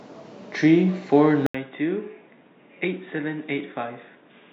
three four nine two eight seven eight five